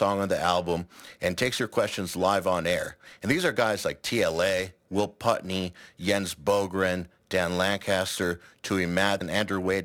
song on the album and takes your questions live on air. And these are guys like TLA, Will Putney, Jens Bogren, Dan Lancaster, Tue Madsen, Andrew Wade,